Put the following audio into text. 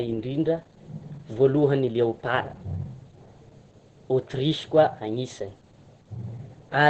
indrindra, voalohany ny léopard, ny autruche koa anisany,